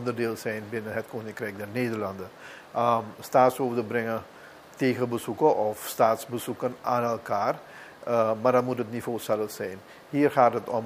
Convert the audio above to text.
onderdeel zijn binnen het Koninkrijk der Nederlanden. Um, staatshoofden brengen tegenbezoeken of staatsbezoeken aan elkaar. Eh, maar dan moet het niveau zelf zijn. Hier gaat het om